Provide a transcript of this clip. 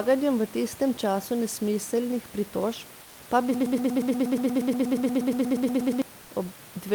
vlaganjem v tistem času nesmiselnih pritožb pa bi